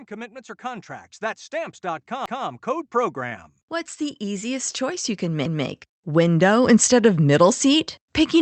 commitments or contracts. That's stamps.com code PROGRAM. What's the easiest choice you can make? Window instead of middle seat? Picking